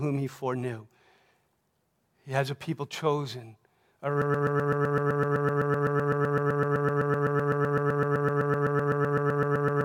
whom he foreknew. He has a people chosen, a